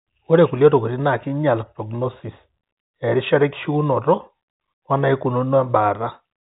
ore kulie tokitin na kinyial prognosis( erishata enkishuonoto) onaikununo embaata.